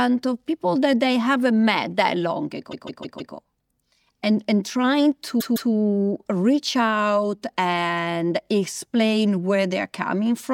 front of people that they haven't met that long ago and, and trying to reach out and explain where they're coming